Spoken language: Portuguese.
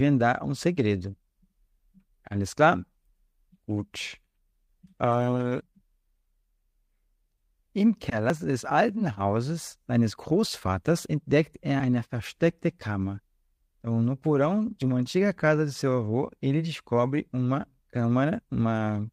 desvendar um segredo. Alles klar? gut. Äh, Im Keller des alten Hauses seines Großvaters entdeckt er eine versteckte Kammer. Então, no porão de uma antiga casa de seu avô, ele descobre uma câmara, uma,